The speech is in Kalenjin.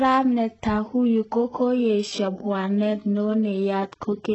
Arap Netanuyu kokoyesho kabwatet non nenayat ko